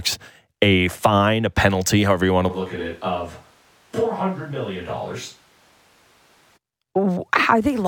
a fine, a penalty, however you want to look at it, of $400 million. Are they